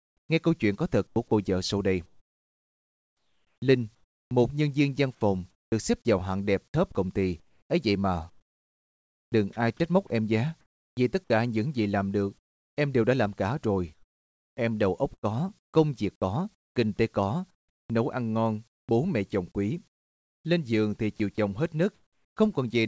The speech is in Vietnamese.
Nghe câu chuyện có thật của cô vợ sau đây. Linh, một nhân viên văn phòng được xếp vào hạng đẹp top công ty, ấy vậy mà. Đừng ai trách móc em giá, vì tất cả những gì làm được, em đều đã làm cả rồi. Em đầu óc có, công việc có, kinh tế có, nấu ăn ngon, bố mẹ chồng quý. Lên giường thì chiều chồng hết nứt, không còn gì